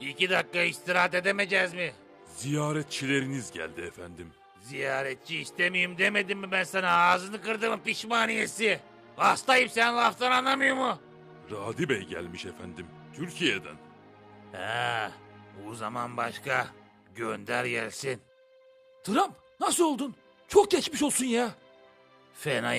İki dakika istirahat edemeyeceğiz mi? Ziyaretçileriniz geldi efendim. Ziyaretçi istemeyeyim demedim mi ben sana ağzını kırdığımın pişmaniyesi? Hastayım sen laftan anlamıyor mu? Radi Bey gelmiş efendim. Türkiye'den. Ha, o zaman başka. Gönder gelsin. Tram nasıl oldun? Çok geçmiş olsun ya. Fenayım